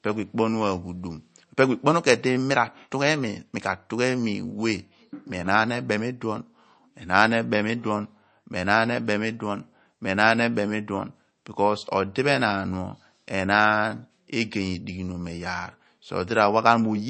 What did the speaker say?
ipe ku ikpo ohnu aghudum ipe ku ikpo ohnu di mi ra dughemi we mo enaan ebem leduor mo enaan ebem iduon mo enaan pho enaan egey edigbinom iyaar so odi ra wa ghan mo oye